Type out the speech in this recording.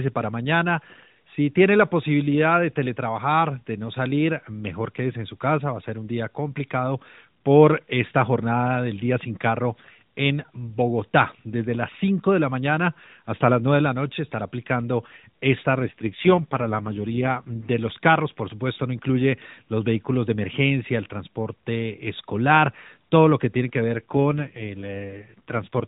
para mañana. Si tiene la posibilidad de teletrabajar, de no salir, mejor quédese en su casa, va a ser un día complicado por esta jornada del día sin carro en Bogotá. Desde las 5 de la mañana hasta las 9 de la noche estará aplicando esta restricción para la mayoría de los carros. Por supuesto, no incluye los vehículos de emergencia, el transporte escolar, todo lo que tiene que ver con el eh, transporte